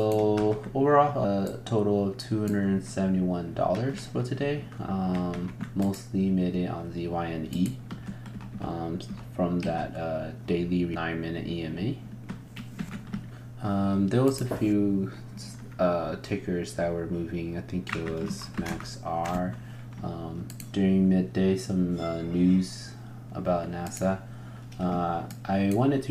so overall, uh, total of two hundred and seventy-one dollars for today. Um, mostly made it on ZYNE. Um, from that uh, daily nine-minute EMA. Um, there was a few uh, tickers that were moving. I think it was Maxar. Um, during midday, some uh, news about NASA. Uh, I wanted to